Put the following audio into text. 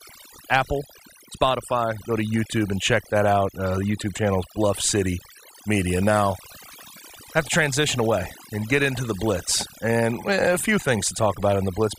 Apple, Spotify. Go to YouTube and check that out. Uh, the YouTube channel is Bluff City Media. Now, I have to transition away and get into the Blitz, and eh, a few things to talk about in the Blitz,